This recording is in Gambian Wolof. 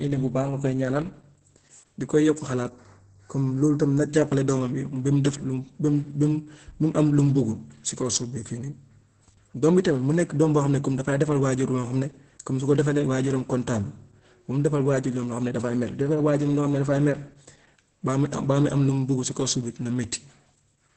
éene bu baax nga koy ñaanal, di koy yokk xalaat comme loolu tamit na jàppale doomam bi ba mu def lu mu ba mu ba mu ba mu am lu mu buggu si kaw suuf bi fii nii. Doom bi tamit mu nekk doom boo xam ne comme dafay defal waajur loo xam ne comme su ko defalee waajuram kontaan, bu mu defal waajur loo nga xam ne dafay mer, defal waajur loo xam ne dafay mer baa muy am, baa muy am lu mu buggu si kaw suuf bi dina metti.